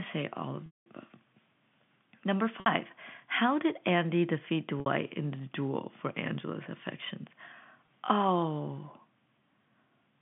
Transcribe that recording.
say all of above. Number five, how did Andy defeat Dwight in the duel for Angela's affections? Oh.